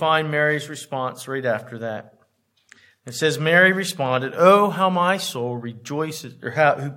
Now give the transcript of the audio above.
find Mary's response right after that. It says, Mary responded, Oh, how my soul rejoices, or how,